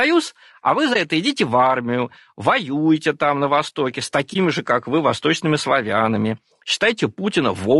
а вы за это идите в армию, воюете там на Востоке с такими же, как вы, восточными славянами, считайте Путина